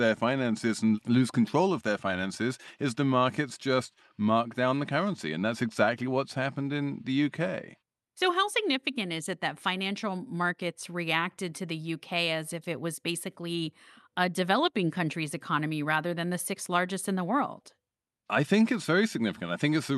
their finances and lose control of their finances is the markets just mark down the currency and that's exactly what's happened in the UK. So, how significant is it that financial markets reacted to the UK as if it was basically a developing country's economy rather than the sixth largest in the world? I think it's very significant. I think it